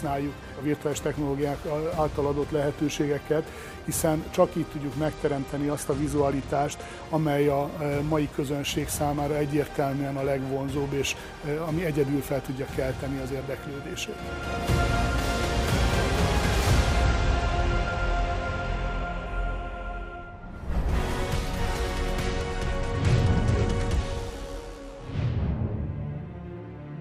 a virtuális technológiák által adott lehetőségeket, hiszen csak így tudjuk megteremteni azt a vizualitást, amely a e, mai közönség számára egyértelműen a legvonzóbb, és e, ami egyedül fel tudja kelteni az érdeklődését.